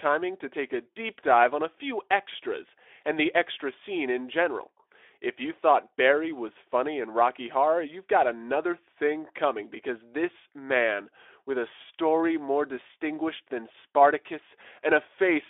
timing to take a deep dive on a few extras and the extra scene in general. If you thought Barry was funny in Rocky Horror, you've got another thing coming because this man, with a story more distinguished than Spartacus and a face